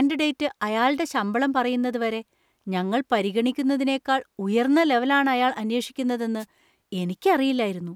Candidate അയാള്‍ടെ ശമ്പളം പറയുന്നത് വരെ ഞങ്ങൾ പരിഗണിക്കുന്നതിനേക്കാൾ ഉയർന്ന ലെവൽ ആണ് അയാൾ അന്വേഷിക്കുന്നതെന്ന് എനിക്ക് അറിയില്ലായിരുന്നു.